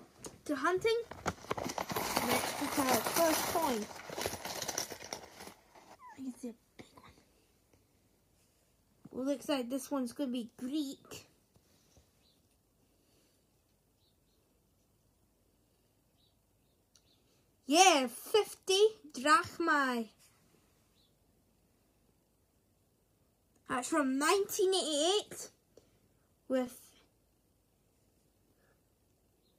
to hunting. Let's prepare our first coin. I can see a big one. Well, looks like this one's going to be Greek. Yeah, 50 drachmae. That's from 1988 with